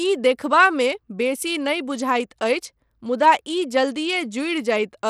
ई देखबामे बेसी नहि बुझाइत अछि, मुदा ई जल्दीए जुड़ि जाइत